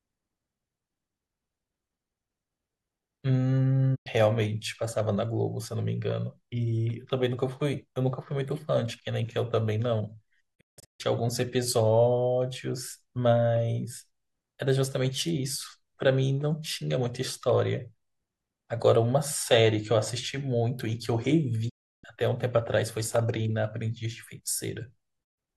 Hum, realmente, passava na Globo, se eu não me engano. E eu também nunca fui, eu nunca fui muito fã de Kenan Kel também, não. Eu assisti alguns episódios, mas era justamente isso. Pra mim não tinha muita história. Agora, uma série que eu assisti muito e que eu revi até um tempo atrás foi Sabrina, Aprendiz de Feiticeira.